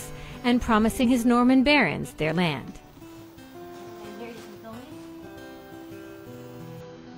and promising his Norman barons their land.